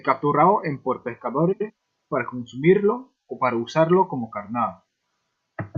capturado en por pescadores para consumirlo o para usarlo como carnada.